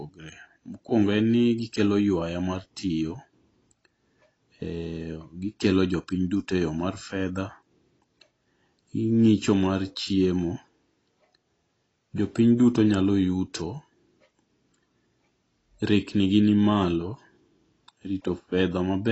opogore. Mokwongo en gikelo ywaya mar tiyo. Gikelo jopiny duto e yo mar fedha. Gi ng'icho mar chiemo. Jopiny duto nyalo yuto. Rikni gi ni malo. Rito fedha